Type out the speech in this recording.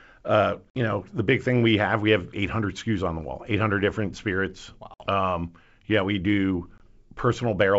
Uh, you know, the big thing we have, we have 800 SKUs on the wall, 800 different spirits. Wow. Um, yeah, we do personal barrel